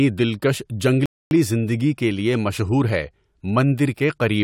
دلکش جنگلی زندگی کے لیے مشہور ہے، مندر کے قریب